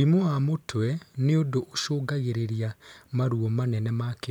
Mũrimũ wa mutwe ni undu ucungagiririra maruo manene